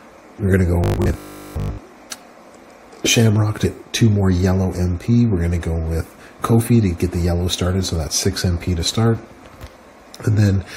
we're going to go with um, Shamrock to get two more yellow MP. We're going to go with Kofi to get the yellow started, so that's 6 MP to start. And then